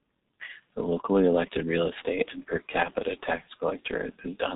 The locally elected Real Estate and Per Capita Tax Collector is Donna